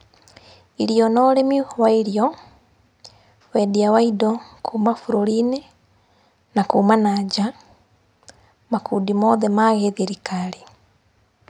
irio na ũrĩmi wa irio, wendia wa indo kuma bũrũri-inĩ na kuma na nja, makundi mothe ma gĩthirikari.